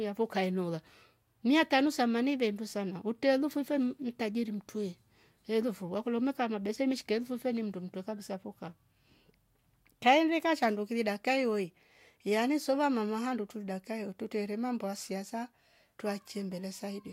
vu kaenola mia tano samni vendu sana utele fufum mm- mtajiri mtuye elufu wako mmeka mabesani shike elfu feni mndu mntwe kabisa foka. Kaeveka shandu kilida kae hiwo yane sova mama handu turuduka yao tutere mambo ya siasa twa kimbele saidi